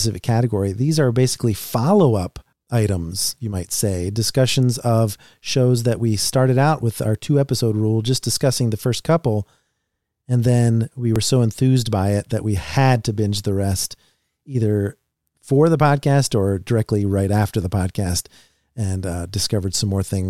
specific category. These are basically follow up items, you might say, discussions of shows that we started out with our two episode rule, just discussing the first couple. And then we were so enthused by it that we had to binge the rest, either before the podcast or directly right after the podcast and uh, discovered some more things